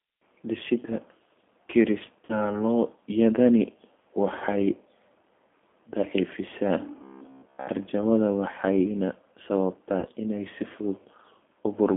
Dhisidda kiristaalo-yadani waxay daciifisaa carjawda waxayna sababtaa inay si fudud u